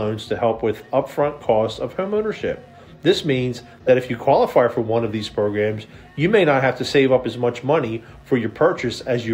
loans to help with upfront costs of homeownership. This means that if you qualify for one of these programs, you may not have to save up as much money for your purchase as you